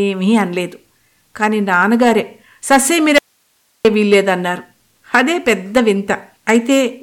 ఏమీ అనలేదు కానీ నాన్నగారే ససేమిరా వీల్లేదన్నారు అదే పెద్ద వింత అయితే